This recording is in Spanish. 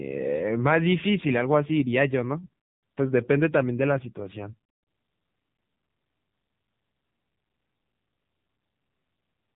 que eh, más difícil, algo así diría yo, ¿no? Pues depende también de la situación.